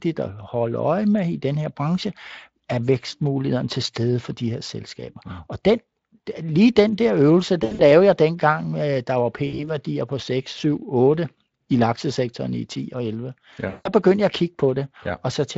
at holde øje med i den her branche, er vækstmulighederne til stede for de her selskaber. Mm. Og den lige den der øvelse, den lavede jeg dengang, øh, der var PE-værdier på 6, 7, 8 i laksesektoren i 10 og 11. Ja. begyndte jeg at kigge på det, ja. og så tænkte